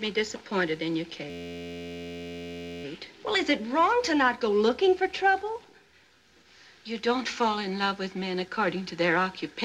me disappointed in you, Kate. Well, is it wrong to not go looking for trouble? You don't fall in love with men according to their